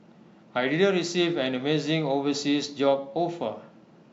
I didn't receive an amazing overseas job offer